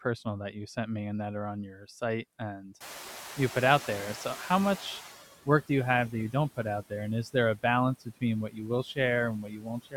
personal that you sent me and that are on your site and you put out there. So how much work do you have that you don't put out there and is there a balance between what you will share and what you won't share